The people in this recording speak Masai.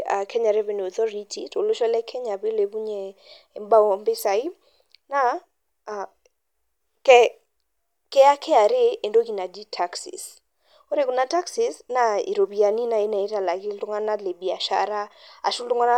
aa Kenya Revenue Authority tolosho le Kenya pee eilepunye imbaa oo mpisai, naa keya KRA entoki naji Taxes. Ore kuna taxes naa iropiani naitalaki iltung'ana le biashara ashu iltung'ana